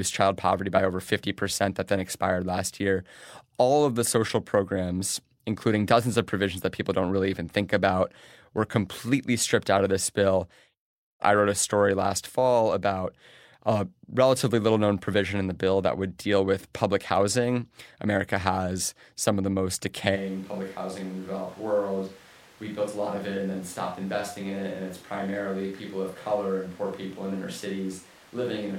child poverty by over 50% that then expired last year. All of the social programs including dozens of provisions that people don't really even think about, were completely stripped out of this bill. I wrote a story last fall about a relatively little known provision in the bill that would deal with public housing. America has some of the most decaying public housing in the developed world. We built a lot of it and then stopped investing in it, and it's primarily people of color and poor people in inner cities living in